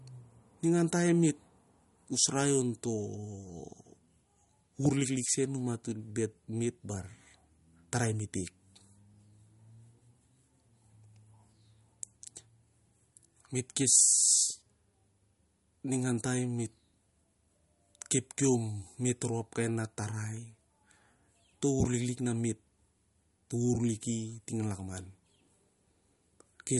Ningan taem me't, usrai onto wur liklik sen anuym matol ep tarai metek me't khes ningan taem me't khep kiom med't rop, kkai nanat tarai, akes